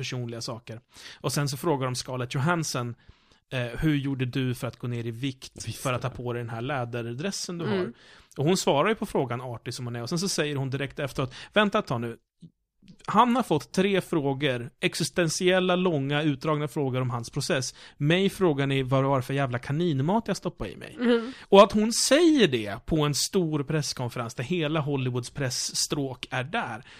personliga saker. Och sen så frågar de Scarlett Johansson eh, hur gjorde du för att gå ner i vikt för att ta på dig den här läderdressen du mm. har? Och hon svarar ju på frågan artig som hon är och sen så säger hon direkt efteråt, vänta ett tag nu, han har fått tre frågor, existentiella, långa, utdragna frågor om hans process. Mig frågar ni vad det var för jävla kaninmat jag stoppade i mig. Mm. Och att hon säger det på en stor presskonferens där hela Hollywoods pressstråk är där.